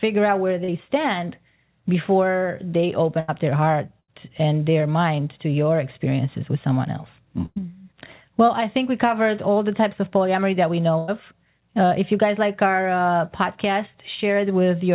figure out where they stand before they open up their heart and their mind to your experiences with someone else. Mm-hmm. Mm-hmm. Well, I think we covered all the types of polyamory that we know of. Uh, if you guys like our uh, podcast, share it with your